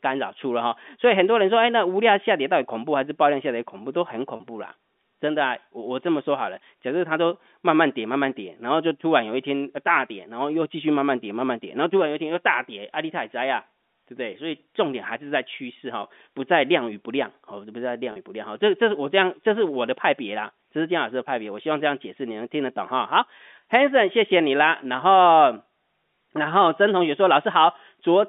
干扰出了哈。所以很多人说，哎，那无量下跌到底恐怖还是爆量下跌恐怖，都很恐怖啦。真的啊，我我这么说好了，假设它都慢慢跌，慢慢跌，然后就突然有一天大跌，然后又继续慢慢跌，慢慢跌，然后突然有一天又大跌，阿力太宅呀，对不对？所以重点还是在趋势哈，不在量与不量，哦，不在量与不量哈。这这是我这样，这是我的派别啦，这是姜老师的派别，我希望这样解释你能听得懂哈。好，Hanson，谢谢你啦。然后，然后曾同学说，老师好，昨